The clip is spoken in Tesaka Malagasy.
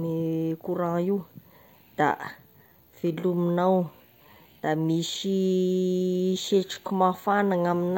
ny courant io da velomignao, da misy setroky mafagna gn'aminazy